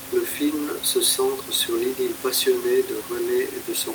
Le film se centre sur l'idylle passionnée de Renée et de son